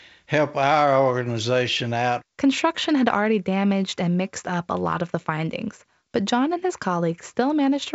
help our organization out. Construction had already damaged and mixed up a lot of the findings, but John and his colleagues still managed to